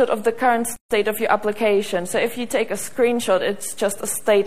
of the current state of your application. So if you take a screenshot, it's just a state